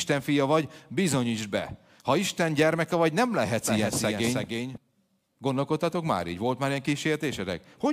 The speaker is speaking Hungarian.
Isten fia vagy, bizonyítsd be. Ha Isten gyermeke vagy, nem lehetsz ilyen szegény. Gondolkodtatok már így? Volt már ilyen kísértésedek? Hogy